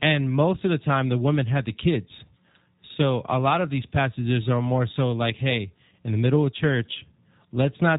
And most of the time, the women had the kids. So a lot of these passages are more so like, hey, in the middle of church, let's not